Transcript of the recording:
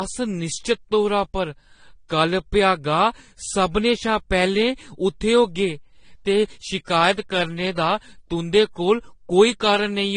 अस निश्चत तौरा पर कल्ल भ्यागा सभनें शा पैह्‌लें उत्थै होगे ते शिकायत करने दा तुंʼदे कोल कोई कारण नेईं